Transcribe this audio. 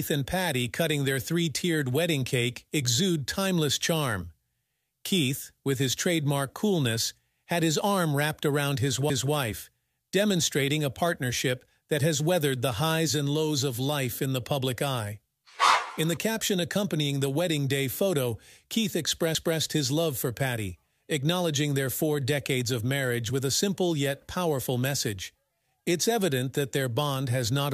and Patti cutting their three-tiered wedding cake exude timeless charm. Keith, with his trademark coolness, had his arm wrapped around his wife, demonstrating a partnership that has weathered the highs and lows of life in the public eye. In the caption accompanying the wedding day photo, Keith expressed his love for Patti, acknowledging their four decades of marriage with a simple yet powerful message. It's evident that their bond has not